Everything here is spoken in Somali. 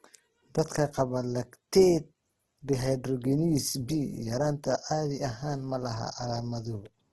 Dadka qaba lactate dehydrogenase B yaraanta caadi ahaan ma laha calaamado.